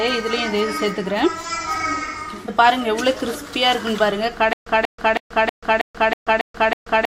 இதுலேயும் இதையும் சேர்த்துக்கிறேன் இது பாருங்கள் எவ்வளோ கிறிஸ்பியாக இருக்குன்னு பாருங்கள் கடையில்